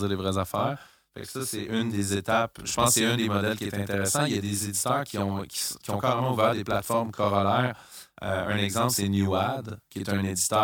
dire les vraies affaires. Fait que ça, c'est une des étapes. Je pense que c'est un des modèles qui est intéressant. Il y a des éditeurs qui ont, ont carrément ouvert des plateformes corollaires. Euh, un exemple, c'est Newad, qui est un éditeur